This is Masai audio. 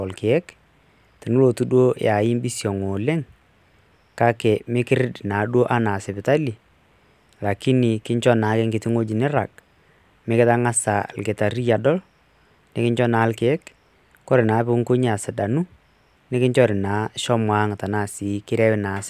ilkeek niok duo aa ekimpisiong oleng, kake mikiret naduo ena sipitali lakini ekinchoo na enkiti weuji nirag, mikitangasa enkitari adol, nikincho na ilkeek ore peyie inkoji asidanu nikinchori shomo ang ashu kirewi naa